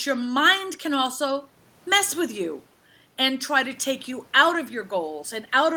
your mind can also mess with you and try to take you out of your goals and out